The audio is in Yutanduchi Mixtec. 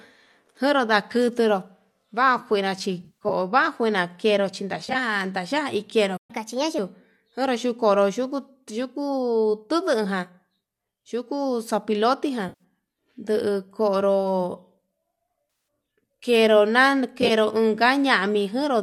njunru ndakutunru va'a njuera chí ko'o vanjuina kenro chí kaxhian kaxhian hi kenró nakachi ña yuu onoro yuu konro yuku, yuku tundujan, yuku sopilote ján nduu konro kenonan kenró unka ñani kenró